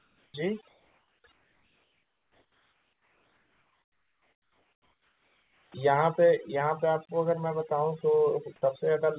जी यहाँ पे यहाँ पे आपको अगर मैं बताऊँ तो सबसे ज्यादा